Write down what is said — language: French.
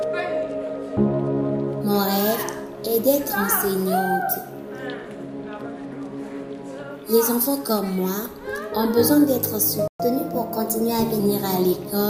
Mon rêve est d'être enseignante. Les enfants comme moi ont besoin d'être soutenus pour continuer à venir à l'école